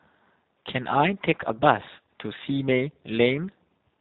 can I take a bus to Simei Lane